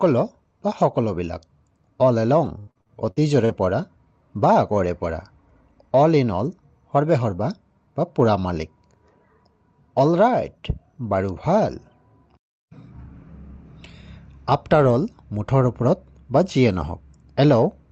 সকলো বা সকলোবিলাক অল এলং অতীজৰে পৰা বা আগৰে পৰা অল ইন অল সৰ্বে সৰ্বা বা পুৰা মালিক অল ৰাইট বাৰু ভাল আফটাৰ অল মুঠৰ ওপৰত বা যিয়ে নহওক এলও